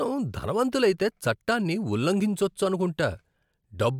ధనవంతులైతే చట్టాన్ని ఉల్లంఘించొచ్చనుకుంటా. డబ్బు